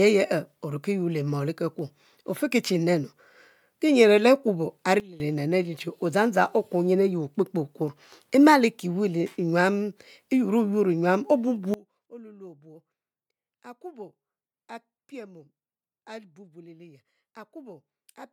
aye ariki yur le e mor le kenkuo, ofiki che nenu ki nyere akubo ari li lenu ayi che odzang dzang okukuor yin ayi okpe okuor, e mal e pieweh nyual e yuro yuor nyuam obubu olulue obu, akubo opiemom abubu le liyel, akubo apie